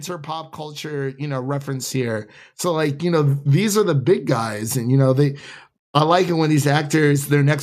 enter pop culture you know reference here so like you know these are the big guys and you know they i like it when these actors their next